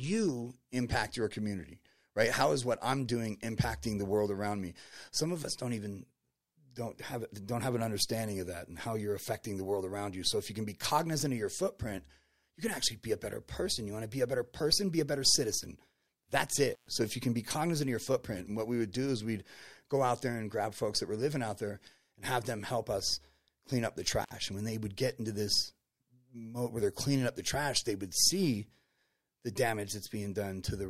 you impact your community right how is what i'm doing impacting the world around me some of us don't even don't have don't have an understanding of that and how you're affecting the world around you so if you can be cognizant of your footprint you can actually be a better person you want to be a better person be a better citizen that's it so if you can be cognizant of your footprint and what we would do is we'd go out there and grab folks that were living out there and have them help us clean up the trash and when they would get into this where they're cleaning up the trash, they would see the damage that's being done to the